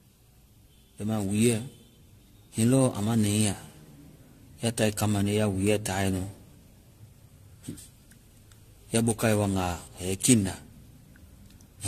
Bɛma wuuɛ, hiŋi lɔ a ma nɛii la, ya taae kaŋ mande ya wuuɛ taaye nu, ya bokae ii waŋga a, ai yɛ kiŋna.